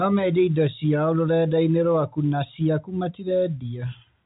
No mendie indo ciao rũrenda-inĩ rwaku na ciaku matirendia